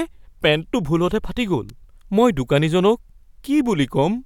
পেন্টটো ভুলতে ফালি গ’ল। মই দোকানীজনক কি বুলি ক'ম?